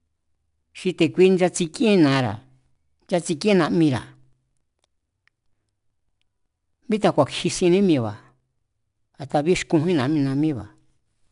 xi te̱ kui nchatsikíen na̱ara̱, nchatsikíén na̱mira̱, míta ku̱a̱ kji sinní mi̱e̱ba̱, a̱ta bíéxkunjín na̱'mina míéba̱,